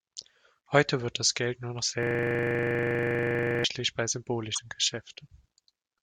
Heute wird das Geld nur noch selten hauptsächlich bei symbolischen Geschäften.